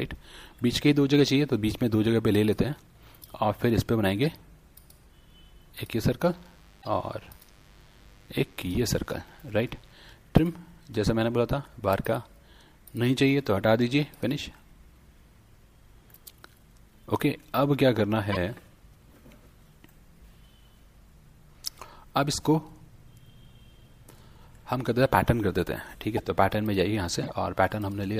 right बीच के ही दो जगह चाहिए तो बीच में दो जगह पे ले लेते हैं और फिर इस पर बनाएंगे एक ये सर्कल और एक ये सर्कल राइट ट्रिम जैसा मैंने बोला था बाहर का नहीं चाहिए तो हटा दीजिए फिनिश ओके अब क्या करना है अब इसको हम कर देते हैं पैटर्न कर देते हैं ठीक है तो पैटर्न में जाइए यहाँ से और पैटर्न हमने ले